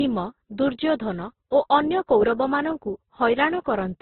ଭୀମ, ଦୁର୍ଯ୍ୟୋଧନ, ଓ ଅନ୍ୟକୌରବମାନଙ୍କୁ ହଇରାଣ କରନ୍ତି ।